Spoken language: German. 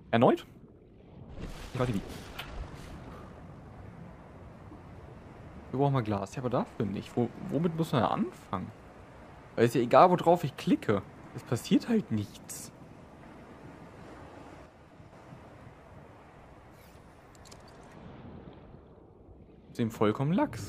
Erneut? Ich weiß nicht wie. Wir brauchen mal Glas. Ja, aber dafür nicht. Wo, womit muss man anfangen? Weil es ja egal, worauf ich klicke. Es passiert halt nichts. Dem vollkommen Lachs.